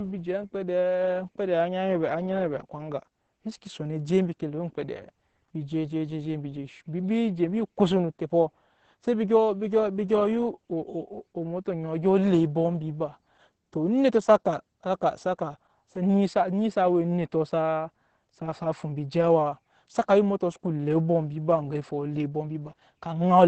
embe le aŋmkpede oŋmkpede á naa nyi ni vɛɛ akwanga embi seke son eje embi ke le oŋmkpedeɛ embi je je je embi sho embi be je mbi kusa no otepɔ se embi dyɔ ya omoto oŋɔ ole obɔk mbi ba tɔ onetɔ sa fu mbi je awa saka ya omoto oŋke le obɔk mbi o ba eŋge efoɔ kpo le obɔk mbi ba ka ŋawu